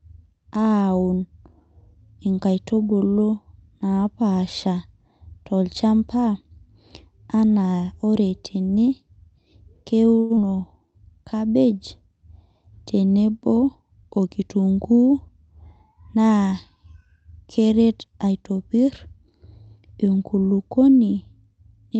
aaun inkaitubuu napaasha tolchamba ana ore tene neuno cabage tenebo okitunguu neret aitopir enkulupuoni